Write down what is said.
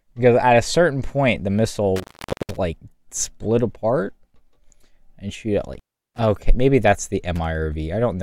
because at a certain point the missile like split apart and shoot at like okay maybe that's the MIRV. I don't know